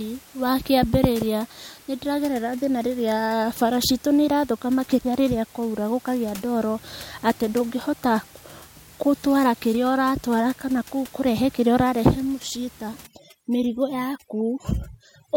wa kĩambĩrĩriua. Nĩndĩragerera thĩna rĩrĩa, bara citũ nĩirathũka mũno makĩria rĩrĩa kwaura, gũkagĩa ndoro atĩ ndũngĩhota gũtwara kĩrĩa ũratwara kana kũrehe kĩrĩa ũrarehe mũciĩ ta mĩrigo yaku,